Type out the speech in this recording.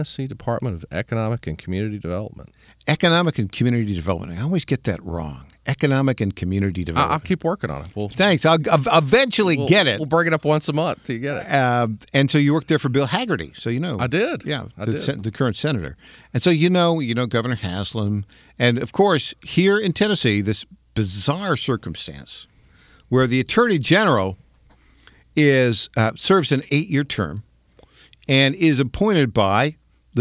Department of Economic and Community Development. Economic and Community Development. I always get that wrong. Economic and Community Development. I'll keep working on it. We'll, Thanks. I'll, I'll eventually we'll, get it. We'll bring it up once a month till you get it. Uh, and so you worked there for Bill Hagerty, so you know. I did. Yeah, I the, did. the current senator. And so you know, you know Governor Haslam, and of course here in Tennessee, this bizarre circumstance where the Attorney General is uh, serves an eight-year term and is appointed by the